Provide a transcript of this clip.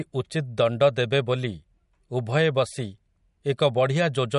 ଉଚିତ୍ ଦଣ୍ଡଦେବେ ବୋଲି, ଉଭୟେ ବସି, ଏକ ବଢ଼ିଆ ଯୋଜନା